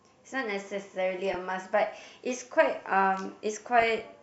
it's not necessarily a must but it's quite um it's quite